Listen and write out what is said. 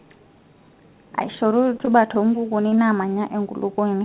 Aishoru rutubaa too nkukuni naamanya enkulukuoni.